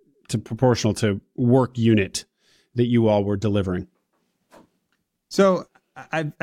to proportional to work unit that you all were delivering? So I